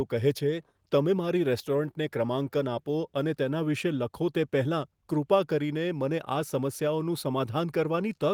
કહે છે, તમે મારી રેસ્ટોરન્ટને ક્રમાંકન આપો અને તેના વિશે લખો તે પહેલાં કૃપા કરીને મને આ સમસ્યાઓનું સમાધાન કરવાની